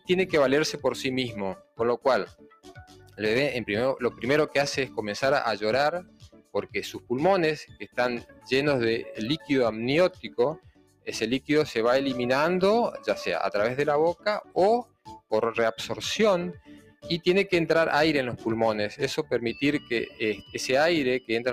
tiene que valerse por sí mismo, con lo cual el bebé lo primero que hace es comenzar a llorar porque sus pulmones, que están llenos de líquido amniótico, ese líquido se va eliminando, ya sea a través de la boca o por reabsorción, y tiene que entrar aire en los pulmones. Eso permitir que eh, ese aire que entra en